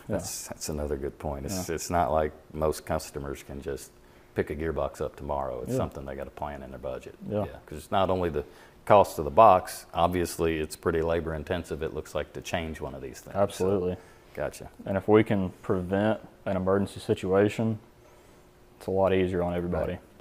Yeah. That's that's another good point. It's yeah. it's not like most customers can just pick a gearbox up tomorrow. It's yeah. something they got to plan in their budget. Yeah. Because it's not only the cost of the box. Obviously, it's pretty labor intensive. It looks like to change one of these things. Absolutely. So, gotcha. And if we can prevent an emergency situation, it's a lot easier on everybody.